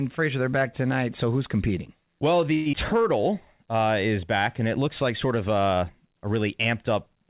Frazier. They're back tonight. So who's competing? Well, the turtle uh, is back, and it looks like sort of a, a really amped up